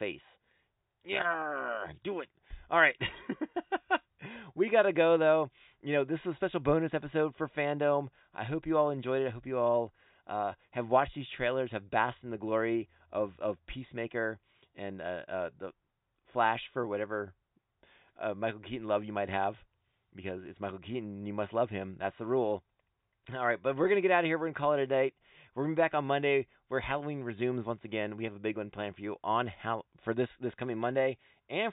face. Yeah, do it. All right. we got to go, though. You know, this is a special bonus episode for Fandom. I hope you all enjoyed it. I hope you all uh, have watched these trailers, have basked in the glory of, of Peacemaker and uh, uh, the Flash for whatever uh, Michael Keaton love you might have because it's Michael Keaton. You must love him. That's the rule. All right, but we're gonna get out of here. We're gonna call it a day. We're gonna be back on Monday, where Halloween resumes once again. We have a big one planned for you on Hal- for this this coming Monday and